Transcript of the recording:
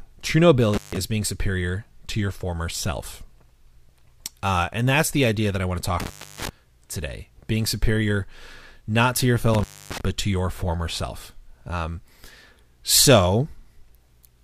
True nobility is being superior to your former self. Uh, and that's the idea that I want to talk today being superior not to your fellow but to your former self. Um, so